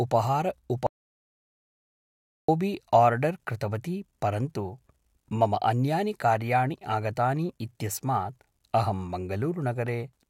उपहार गोबि ओर्डर् कृतवती परन्तु मम अन्यानि कार्याणि आगतानि इत्यस्मात् अहं मङ्गलूरुनगरे